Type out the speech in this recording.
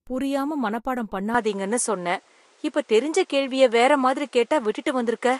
புரியாம மனப்பாடம் பண்ணாதீங்கன்னு சொன்னேன், இப்ப தெரிஞ்ச கேள்விய வேற மாதிரி கேட்டா விட்டுட்டு வந்துருக்க.